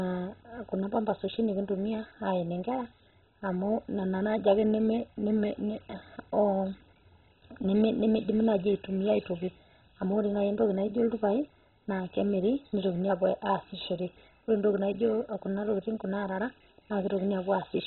kuna pampers oshi nikintumiya aenie inkerra amu nena naa duake nemeidimi enaaji aitumiya aitkoi amu ore naii intoki naijo iltupai naa kemiri neitokini aapo aashishore, ore entoki naijo kuna arara naa kepoi aitoki aashishore